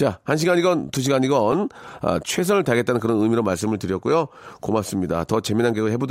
자, 한 시간이건 두 시간이건 아, 최선을 다하겠다는 그런 의미로 말씀을 드렸고요. 고맙습니다. 더 재미난 개을 해보도록